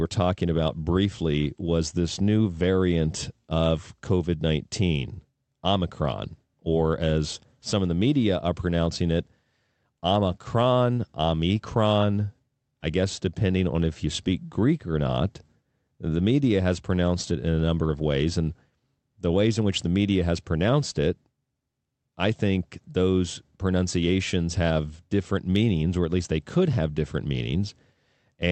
were talking about briefly was this new variant of COVID 19 Omicron, or as some in the media are pronouncing it, Omicron, Omicron. I guess depending on if you speak Greek or not, the media has pronounced it in a number of ways. And the ways in which the media has pronounced it, I think those pronunciations have different meanings, or at least they could have different meanings.